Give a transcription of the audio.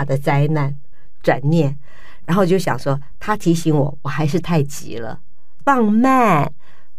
的灾难，转念，然后就想说，他提醒我，我还是太急了，放慢、